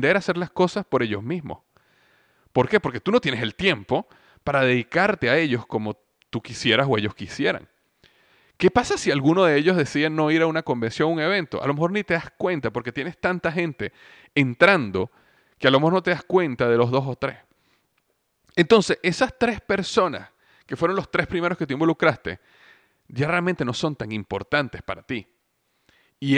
a hacer las cosas por ellos mismos. ¿Por qué? Porque tú no tienes el tiempo para dedicarte a ellos como tú quisieras o ellos quisieran. ¿Qué pasa si alguno de ellos decide no ir a una convención o un evento? A lo mejor ni te das cuenta porque tienes tanta gente entrando que a lo mejor no te das cuenta de los dos o tres. Entonces, esas tres personas que fueron los tres primeros que te involucraste, ya realmente no son tan importantes para ti. Y